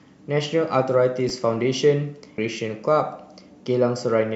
National Arthritis Foundation Recreation Club Geylang Serai